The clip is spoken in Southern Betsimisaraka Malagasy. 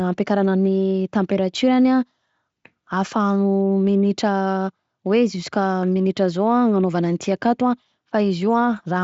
ny temperaturany afahanao minitra hoe: jusqu’à minitra zao agnanaovana an'ity akato an fa izy io ana raha